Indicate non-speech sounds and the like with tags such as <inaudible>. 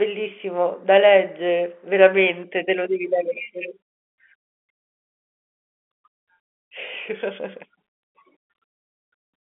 bellissimo da leggere, veramente, te lo devi leggere. <laughs>